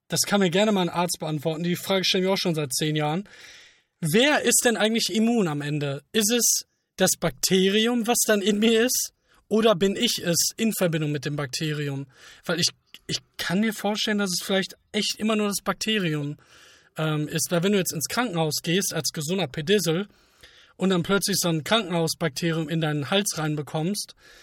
Das kann mir gerne mal ein Arzt beantworten. Die Frage stellen wir auch schon seit zehn Jahren. Wer ist denn eigentlich immun am Ende? Ist es das Bakterium, was dann in mir ist? Oder bin ich es in Verbindung mit dem Bakterium? Weil ich, ich kann mir vorstellen, dass es vielleicht echt immer nur das Bakterium ähm, ist. Weil wenn du jetzt ins Krankenhaus gehst als gesunder Pedissel und dann plötzlich so ein Krankenhausbakterium in deinen Hals reinbekommst,